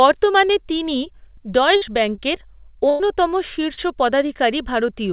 বর্তমানে তিনিই ডয়েশ ব্যাঙ্কের অন্যতম শীর্ষ পদাধিকারী ভারতীয়